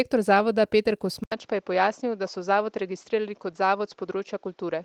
Direktor zavoda Peter Kosmač pa je pojasnil, da so zavod registrirali kot zavod s področja kulture.